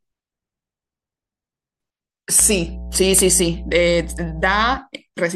sí, sí, sí, sí. Eh, da